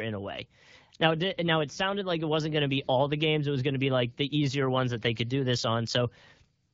in a way. Now, it now it sounded like it wasn't going to be all the games; it was going to be like the easier ones that they could do this on. So,